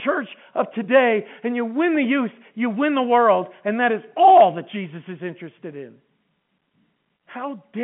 church of today, and you win the youth, you win the world, and that is all that Jesus is interested in. How